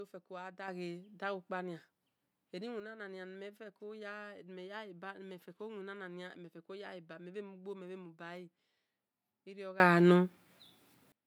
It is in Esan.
feho gha dagi ukpe ni, eni wina nanian olefeleo ya leba mhe bhe imgbo, mhe bhe mabale,